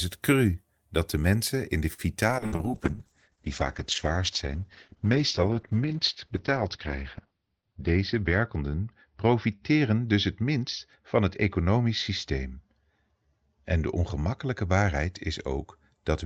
het cru dat de mensen in de vitale beroepen, die vaak het zwaarst zijn, meestal het minst betaald krijgen. Deze werkenden profiteren dus het minst van het economisch systeem. En de ongemakkelijke waarheid is ook dat